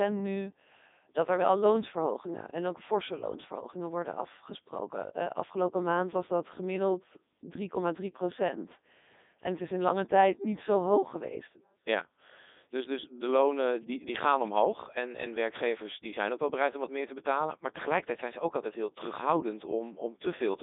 trend nu dat er wel loonsverhogingen en ook forse loonsverhogingen worden afgesproken. Eh, afgelopen maand was dat gemiddeld 3,3 procent. En het is in lange tijd niet zo hoog geweest. Ja, dus, dus de lonen die, die gaan omhoog. En, en werkgevers die zijn ook wel bereid om wat meer te betalen. Maar tegelijkertijd zijn ze ook altijd heel terughoudend om, om te veel te